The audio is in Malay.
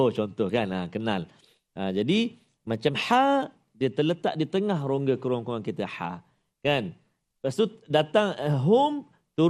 contoh kan ha, kenal ha, jadi macam ha dia terletak di tengah rongga kerongkongan kita ha kan lepas tu datang uh, eh, hum